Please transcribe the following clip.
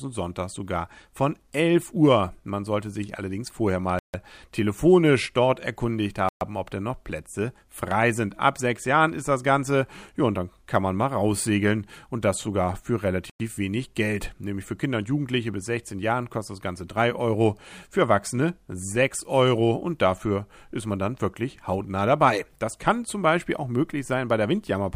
und sonntags sogar von 11 Uhr. Man sollte sich allerdings vorher mal telefonisch dort erkundigt haben, ob denn noch Plätze frei sind. Ab sechs Jahren ist das Ganze. Ja, und dann kann man mal raussegeln und das sogar für relativ wenig Geld. Nämlich für Kinder und Jugendliche bis 16 Jahren kostet das Ganze 3 Euro, für Erwachsene 6 Euro und dafür ist man dann wirklich hautnah dabei. Das kann zum Beispiel auch möglich sein bei der Windjammerparade